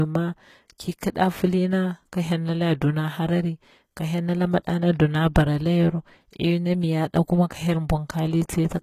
nima ki kida filin no ik gwadi lari, ka hyel ndayar duna horari, ko hyel nala modana duna bara loyaru, ey na miyada tsuwa ko hyel bun kirali tsi ata